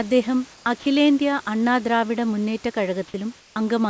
അദ്ദേഹം അഖിലേന്ത്യാ അണ്ണാ ദ്രാവിഡ മുന്നേറ്റ കഴകത്തിലും